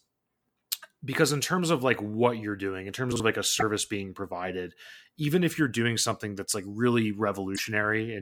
because in terms of like what you're doing in terms of like a service being provided even if you're doing something that's like really revolutionary